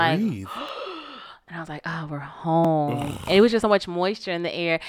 like, And I was like, oh, we're home. Mm. and it was just so much moisture in the air.